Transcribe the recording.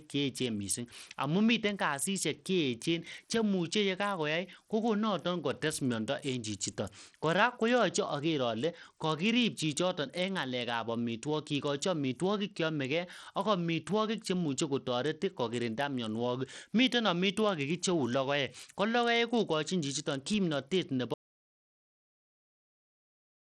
cheechen missing. Amuun miten kasishek cheechen che ye kakoyai kokon noton kotes miada en chito . Kora koyache ager ale kakirib chichiton en ng'alekab amituakik, moe kechobchi amituakik cheamege ak amituakik cheimuche kotaret ih kokirinda miannuagik. Miten amituakik che cheuu lokoek ko lokoek kokochin chichiton ih ko